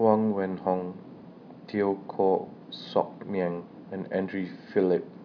Huang Wenhong Teo Koh Sock Miang and Andre Filipe